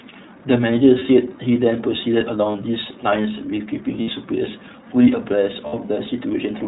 the manager said he then proceeded along these lines with keeping his superiors fully abreast of the situation through